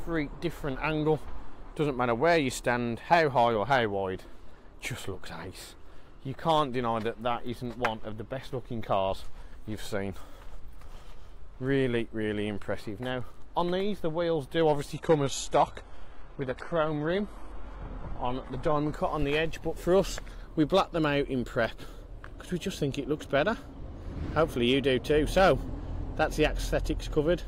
every different angle, doesn't matter where you stand, how high or how wide, just looks ace. You can't deny that that isn't one of the best looking cars you've seen. Really, really impressive. Now, on these, the wheels do obviously come as stock with a chrome rim on the diamond cut on the edge, but for us, we black them out in prep because we just think it looks better. Hopefully you do too. So, that's the aesthetics covered.